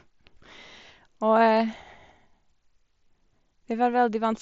Og det var veldig